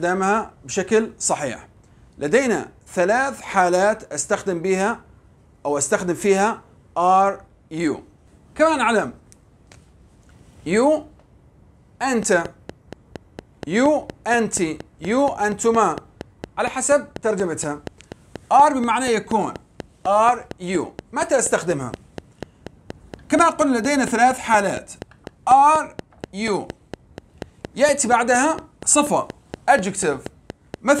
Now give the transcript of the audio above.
استخدامها بشكل صحيح لدينا ثلاث حالات استخدم بها أو استخدم فيها are you كما نعلم you أنت you أنت you أنتما على حسب ترجمتها are بمعنى يكون are you متى استخدمها كما قلنا لدينا ثلاث حالات are you يأتي بعدها صفة adjective